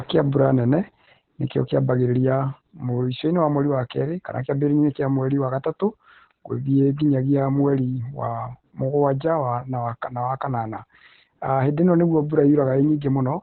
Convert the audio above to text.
kĩa mbura nene, nĩkĩo kĩambagĩrĩria mũico-inĩ wa mweri wa kerĩ, kana kĩambĩrĩria-inĩ kĩa mweri wa gatatũ gũthiĩ nginyagia mweri wa mũgwanja wa na wa kanana. Hĩndĩ ĩno nĩguo mbura yuraga ĩ nyingĩ mũno,